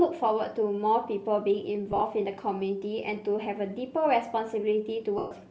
look forward to more people being involved in the community and to have a deeper responsibility towards